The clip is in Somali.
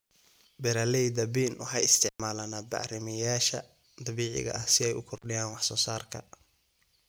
Beeralayda bean waxay isticmaalaan bacrimiyeyaasha dabiiciga ah si ay u kordhiyaan wax soo saarka.